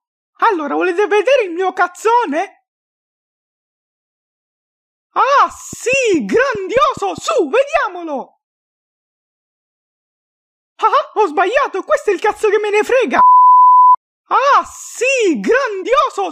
Allora, volete vedere il mio cazzone? Ah sì, grandioso! Su, vediamolo! Ah, ho sbagliato! Questo è il cazzo che me ne frega! Ah sì, grandioso!